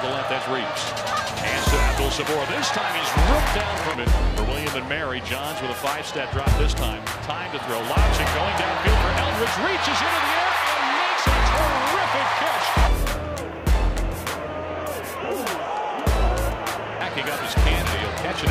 threes. Hands to Abdul Sabor. This time he's ripped down from it. For William and Mary, Johns with a five-step drop this time. Time to throw. Lobson going downfield for Eldridge. Reaches into the air and makes a terrific catch. Backing up his candy, He'll catch it